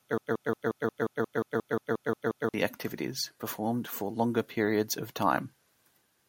activities performed for longer periods of time.